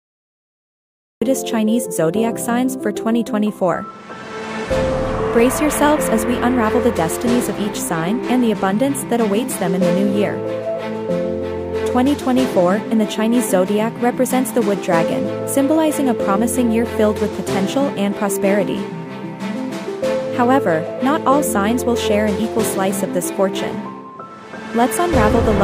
fortuitous Chinese zodiac signs for 2024. Brace yourselves as we unravel the destinies of each sign and the abundance that awaits them in the new year. 2024 in the Chinese zodiac represents the wood dragon, symbolizing a promising year filled with potential and prosperity. However, not all signs will share an equal slice of this fortune. Let's unravel the